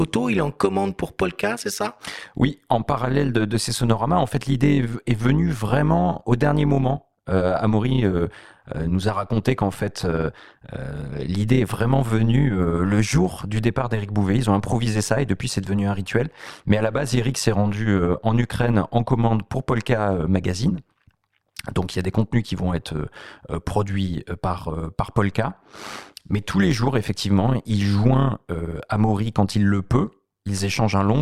photos. Il est en commande pour Polka, c'est ça Oui, en parallèle de, de, ces sonoramas. En fait, l'idée est venue vraiment au dernier moment. Euh, Amaury nous a raconté qu'en fait, l'idée est vraiment venue le jour du départ d'Eric Bouvet. Ils ont improvisé ça et depuis, c'est devenu un rituel. Mais à la base, Eric s'est rendu en Ukraine en commande pour Polka Magazine. Donc il y a des contenus qui vont être euh, produits euh, par, euh, par Polka. Mais tous les jours, effectivement, il joint euh, Amaury quand il le peut. Ils échangent un long